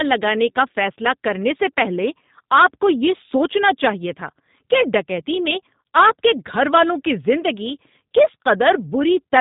لگانے کا فیصلہ کرنے سے پہلے آپ کو یہ سوچنا چاہیے تھا کہ ڈکیتی میں آپ کے گھر والوں کی زندگی کس قدر بری